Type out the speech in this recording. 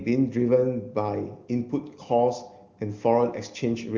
being driven by input cost and foreign exchange